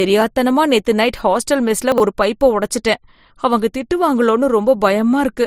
தெரியாத்தனமா நேத்து night hostel மெஸ்ல ஒரு பைப்ப உடைச்சுட்டேன், அவங்க திட்டுவாங்களோனு ரொம்ப பயமா இருக்கு.